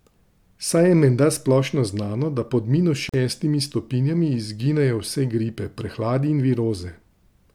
Saj je menda splošno znano, da pod minus šestimi stopinjami izginejo vse gripe, prehladi in viroze.